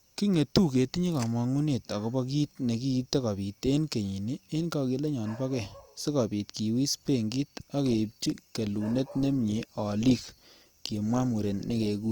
"Kingetu ketinye komong'unet agobo kit nekiite kobiit en kenyini en kogilenyon bo go sikobiit kiwis benkit ak keibchi kelunot nemie oliik,"Kimwa muren nekekuren